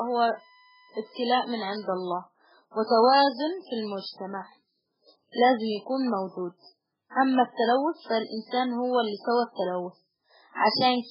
فهو إبتلاء من عند الله، وتوازن في المجتمع، لازم يكون موجود، أما التلوث فالإنسان هو اللي سوى التلوث، عشان